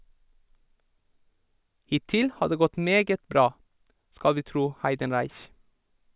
Hittil har det gått meget bra, skal vi tro Heidenreich.